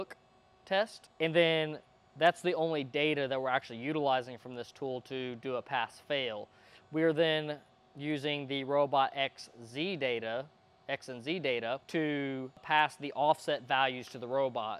hook test. And then that's the only data that we're actually utilizing from this tool to do a pass fail. We're then using the robot XZ data, X and Z data, to pass the offset values to the robot.